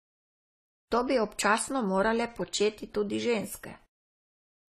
To bi občasno morale početi tudi ženske.